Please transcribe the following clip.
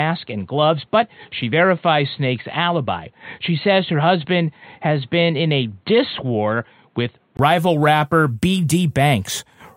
mask and gloves, but she verifies Snake's alibi. She says her husband has been in a diss war with rival rapper BD Banks.